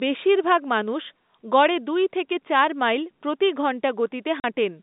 বেশিরভাগ মানুষ গড়ে দুই থেকে চার মাইল প্রতি ঘণ্টা গতিতে হাঁটেন।